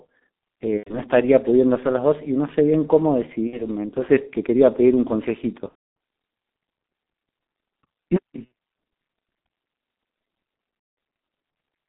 eh, estaría pudiendo hacer las dos y no sé bien cómo decidirme, entonces te quería pedir un consejito.